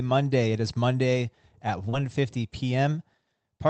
Monday! It is Monday at 1.50 p.m.